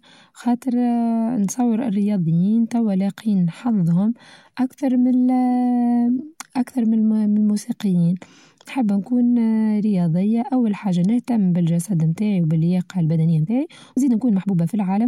خاطر آآ تصور الرياضيين توا لاقيين حظهم أكثر من ال آآ أكثر من الموسيقيين، نحب نكون آآ رياضية أول حاجة نهتم بالجسد متاعي وباللياقة البدنية متاعي ونزيد نكون محبوبة في العالم